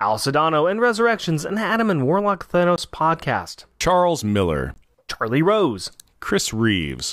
Alcidano and Resurrections, an Adam and Warlock Thanos podcast. Charles Miller. Charlie Rose. Chris Reeves.